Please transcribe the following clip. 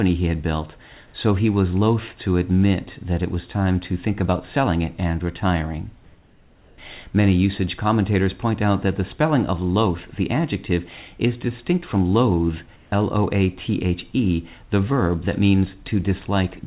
he had built, so he was loath to admit that it was time to think about selling it and retiring. Many usage commentators point out that the spelling of loath, the adjective, is distinct from loathe, L O A T H E, the verb that means to dislike